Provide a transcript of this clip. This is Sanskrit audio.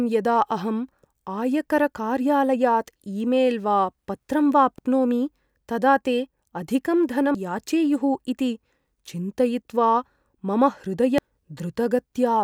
यदा अहं आयकरकार्यालयात् ईमेल् वा पत्रं वा प्राप्नोमि, तदा ते अधिकं धनं याचेयुः इति चिन्तयित्वा मम हृदयं द्रुतगत्या